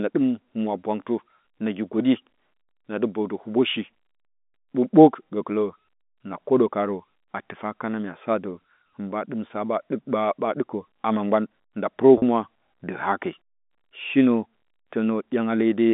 na ɗɨm humwa bwangtə nagi gwoɗɨ, nadɨ bədə hubosh ɓuk-ɓuk, gəkɨlə, na kəɗə kaarə a tɨfa kana mya sa aɨ hɨn ɓaa ɗɨm sa baa ndɨ baa ɗɨkə hama gban nda pɨrə humwa dɨ hake shinə tənə ɗyanga le de